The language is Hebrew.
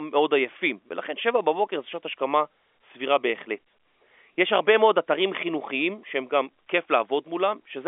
מאוד עייפים, ולכן 7 בבוקר זו שעת השכמה סבירה בהחלט. יש הרבה מאוד אתרים חינוכיים שהם גם כיף לעבוד מולם, שזה